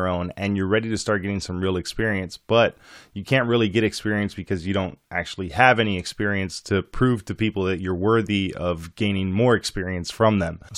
own and you're ready to start getting some real experience, but you can't really get experience because you don't actually have any experience to prove to people that you're worthy of gaining more experience from them.